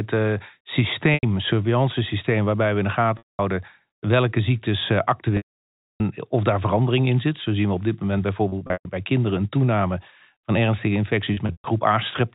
eh, systeem, surveillance systeem, waarbij we in de gaten houden welke ziektes eh, actueel en of daar verandering in zit. Zo zien we op dit moment bijvoorbeeld bij, bij kinderen een toename van ernstige infecties met de groep A-streptokok.